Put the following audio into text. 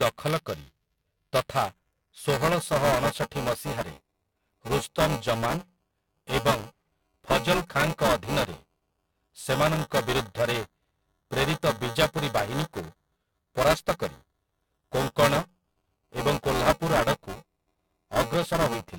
ଦଖଲ କରି ତଥା ଷୋହଳଶହଅଣଷଠି ମସିହାରେ ରୁସ୍ତମ୍ ଜମାନ୍ ଏବଂ ଫଜଲ୍ ଖାଁଙ୍କ ଅଧୀନରେ ସେମାନଙ୍କ ବିରୁଦ୍ଧରେ ପ୍ରେରିତ ବିଜାପୁରୀ ବାହିନୀକୁ ପରାସ୍ତ କରି, କୋଙ୍କଣ ଏବଂ କୋହ୍ଲାପୁର ଆଡ଼କୁ ଅଗ୍ରସର ହୋଇଥିଲା